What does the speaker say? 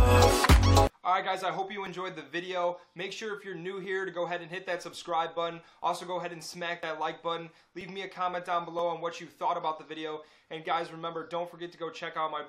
enjoyed the video. Make sure if you're new here to go ahead and hit that subscribe button. Also go ahead and smack that like button. Leave me a comment down below on what you thought about the video. And guys, remember, don't forget to go check out my